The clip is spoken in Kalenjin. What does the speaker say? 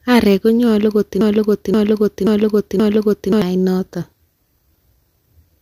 Areek konyolu kotindoi sai noton.